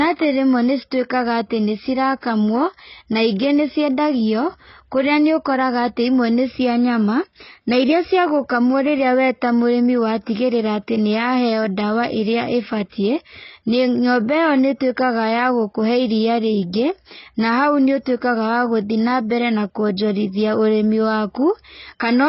atĩ rĩmwe nĩcitwĩkaga nĩcirakamwo na ingĩ nĩciendagio kũrĩa ũkoraga imwe nĩ cia nyama , iria cia gũkamwo we wĩta mũrĩmi watigĩrĩra atĩ nĩ yaheo ndawa ĩrĩa ĩbatiĩ, ngombe ĩyo nĩ ĩtwĩkaga ya gũkũhe iria rĩingĩ, na hau nĩ ũtwĩkaga wa gũthiĩ na mbere na kwonjorithia ũrĩmi waku, kana